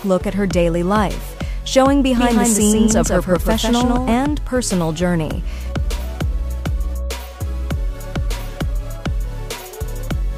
look at her daily life, showing behind the scenes of her professional and personal journey.